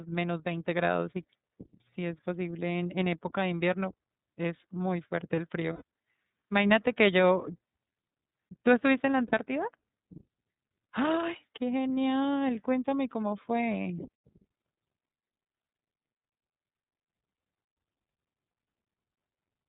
menos 20 grados y si es posible en, en época de invierno es muy fuerte el frío. Imagínate que yo, ¿tú estuviste en la Antártida? ¡Ay, qué genial! Cuéntame cómo fue.